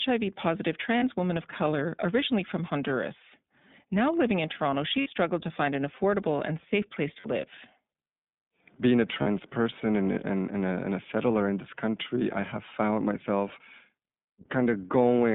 HIV positive trans woman of color originally from Honduras. Now living in Toronto, she struggled to find an affordable and safe place to live. Being a trans person and, and, and, a, and a settler in this country, I have found myself kind of going